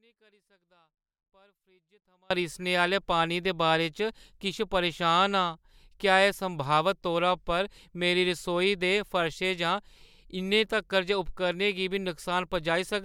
नेईं रिसने आह्‌ले पानी दे बारे च किश परेशान आं, क्या एह् संभावत तौरा पर मेरी रसोई दे फर्शै जां इन्ने तक्कर जे उपकरणै गी बी नुकसान पुजाई